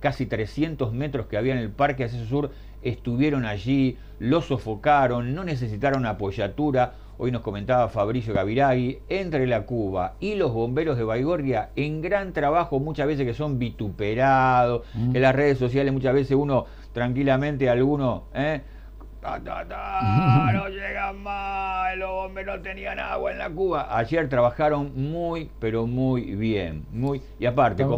casi 300 metros que había en el Parque el Sur, estuvieron allí, lo sofocaron, no necesitaron apoyatura. Hoy nos comentaba Fabricio Gaviragui, entre la Cuba y los bomberos de Baigorria, en gran trabajo, muchas veces que son vituperados, mm. en las redes sociales muchas veces uno tranquilamente alguno... ¿eh? Ta, no llegan más, los bomberos tenían agua en la Cuba. Ayer trabajaron muy, pero muy bien. Muy, y aparte,